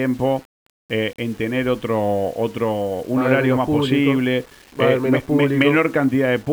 tiempo, eh, en tener otro, otro un horario más posible, eh, menor cantidad de